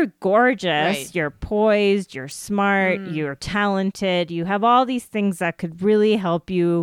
gorgeous right. you're poised you're smart mm. you're talented you have all these things that could really help you